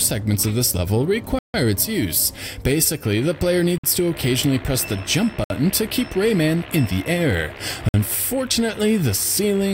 segments of this level require its use. Based Basically, the player needs to occasionally press the jump button to keep Rayman in the air. Unfortunately, the ceiling,